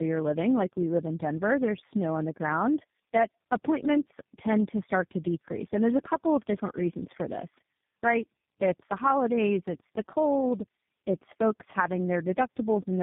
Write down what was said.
you're living, like we live in Denver, there's snow on the ground, that appointments tend to start to decrease. And there's a couple of different reasons for this, right? It's the holidays, it's the cold, it's folks having their deductibles and